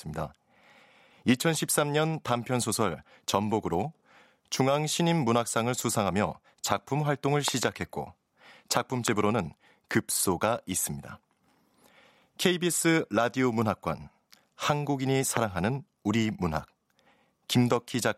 2013년 단편소설 전복으로 중앙 신인 문학상을 수상하며 작품 활동을 시작했고 작품집으로는 급소가 있습니다. KBS 라디오 문학관 한국인이 사랑하는 우리 문학 김덕희